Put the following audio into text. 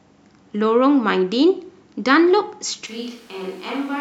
Lorong Mydin Dunlop Street and Amber